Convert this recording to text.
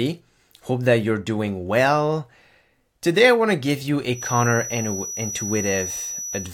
hope that you're doing well. Today I want to give you a counter intuitive